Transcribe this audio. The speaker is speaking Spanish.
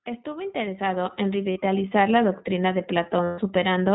Estuvo interesado en revitalizar la doctrina de Platón superando